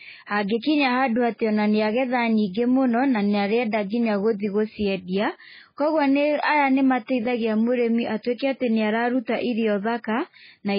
hangĩkinya handũ atĩ nĩ agetha nyingĩ mũno na nĩ arenda nginya gũthiĩ gũciendia. Koguo aya nĩ mateithagia mũrĩmi atuĩke nĩ araruta irio thaka, na